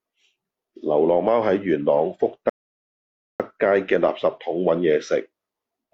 流浪貓喺元朗福德街嘅垃圾桶搵野食